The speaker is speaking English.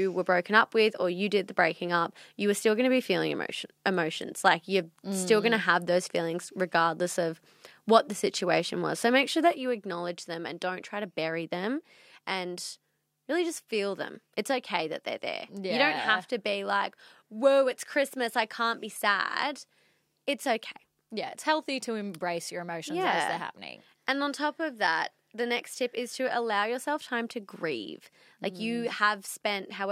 were broken up with, or you did the breaking up, you were still going to be feeling emotion, emotions. Like you're mm. still going to have those feelings regardless of what the situation was. So make sure that you acknowledge them and don't try to bury them and really just feel them. It's okay that they're there. Yeah. You don't have to be like, whoa, it's Christmas, I can't be sad. It's okay. Yeah, it's healthy to embrace your emotions yeah. as they're happening. And on top of that, the next tip is to allow yourself time to grieve. Like mm. you have spent however